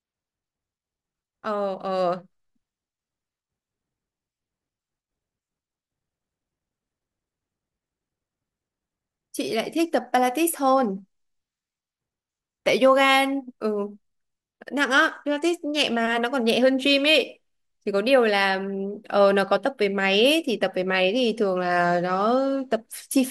ờ ờ chị lại thích tập Pilates hơn tại yoga ừ nặng á Pilates nhẹ mà nó còn nhẹ hơn gym ấy chỉ có điều là ờ nó có tập với máy ấy, thì tập với máy thì thường là nó tập chi